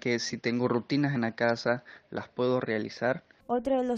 que si tengo rutinas en la casa, las puedo realizar. Otro de los